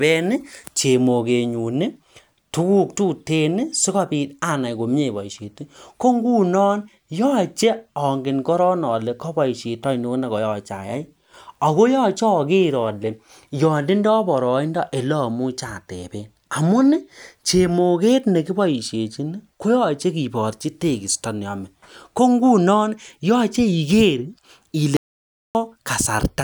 baraindoo siatepee chemoget kibarchin tekistoo nemekat